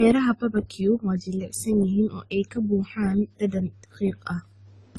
Feeraha barbecue waa jilicsan yihiin oo ay ka buuxaan dhadhan qiiq ah.